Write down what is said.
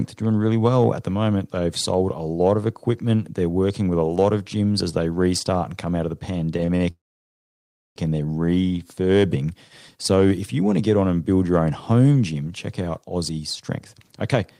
are doing really well at the moment. They've sold a lot of equipment. They're working with a lot of gyms as they restart and come out of the pandemic and they're refurbing. So if you want to get on and build your own home gym, check out Aussie Strength. Okay,